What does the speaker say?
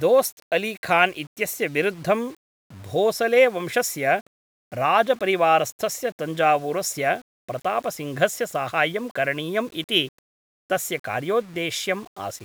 दोस्त् अली खान् इत्यस्य विरुद्धं भोसलेवंशस्य राजपरिवारस्थस्य तञ्जावूरस्य प्रतापसिङ्घस्य साहाय्यं करणीयम् इति तस्य कार्योद्देश्यम् आसीत्